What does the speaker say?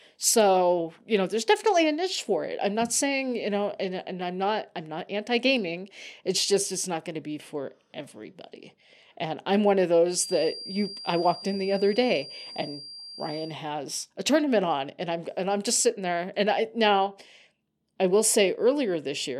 So, you know, there's definitely a niche for it. I'm not saying, you know, and, and I'm not I'm not anti-gaming. It's just it's not going to be for everybody. And I'm one of those that you I walked in the other day and Ryan has a tournament on and I'm and I'm just sitting there and I now I will say earlier this